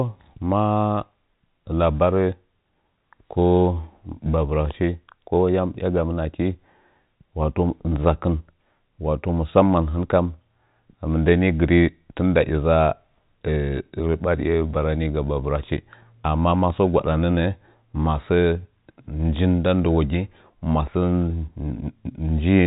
maa labar ko bavtrachi yam iyagamɨn aki wa to ndzakɨn wato musam hɨkɨn mɨndə ni gɨri tɨnda iza ələ ɓariye barani ga bavirakɨn amma sa bara nənə'ə səə nji ndan ndəwo ying ma sə njiinə